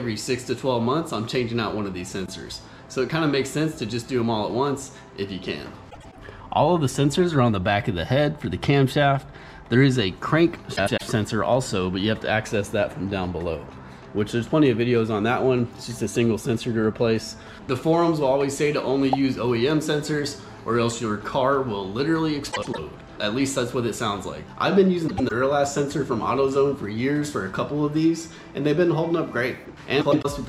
every six to 12 months, I'm changing out one of these sensors. So it kind of makes sense to just do them all at once if you can. All of the sensors are on the back of the head for the camshaft. There is a crankshaft sensor also, but you have to access that from down below which there's plenty of videos on that one. It's just a single sensor to replace. The forums will always say to only use OEM sensors or else your car will literally explode. At least that's what it sounds like. I've been using the Duralast sensor from AutoZone for years for a couple of these, and they've been holding up great. And plus with